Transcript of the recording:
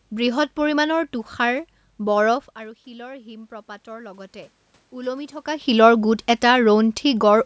বৃহৎ পৰিমাণৰ তুষাৰ, বৰফ আৰু শিলৰ হিমপ্ৰপাতৰ লগতে ওলমি থকা শিলৰ গোট এটা ৰৌন্থী গড়